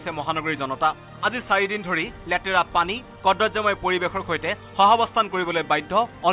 মহানগৰী জনতা আজি চাৰিদিন ধৰি লেতেৰা পানী কদৰ্যময় পৰিৱেশৰ সৈতে সহাৱস্থান কৰিবলৈ বাধ্য